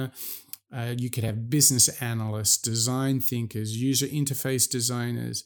Uh, you could have business analysts, design thinkers, user interface designers,